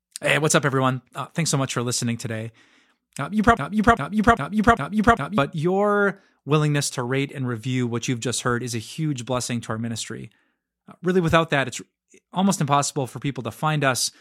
Hey, what's up, everyone? Uh, thanks so much for listening today. Uh, you probably but your willingness to rate and review what you've just heard is a huge blessing to our ministry. Uh, really, without that, it's almost impossible for people to find us